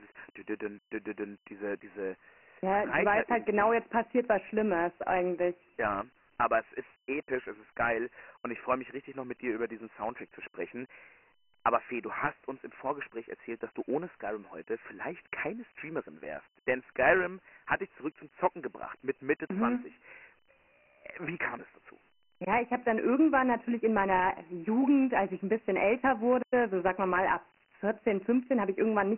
Dieses diese diese ja, Streicher. Du weißt halt genau, jetzt passiert was Schlimmes eigentlich. Ja. Aber es ist episch, es ist geil und ich freue mich richtig noch mit dir über diesen Soundtrack zu sprechen. Aber Fee, du hast uns im Vorgespräch erzählt, dass du ohne Skyrim heute vielleicht keine Streamerin wärst. Denn Skyrim hat dich zurück zum Zocken gebracht mit Mitte mhm. 20. Wie kam es dazu? Ja, ich habe dann irgendwann natürlich in meiner Jugend, als ich ein bisschen älter wurde, so sagen wir mal ab 14, 15, habe ich irgendwann nicht